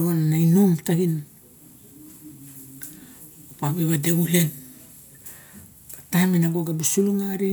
ron ana inom taxi opa mi wade xulen taim enago na bu sulunga